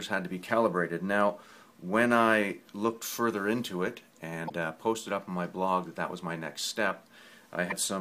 had to be calibrated. Now, when I looked further into it and uh, posted up on my blog that that was my next step, I had